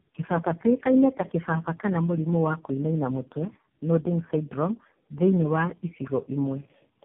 kĩbaba kĩũĩkaine ta kĩbaba kana mũrimũ wa kũinainia mũtwe (nodding syndrome) thĩinĩ wa icigo imwe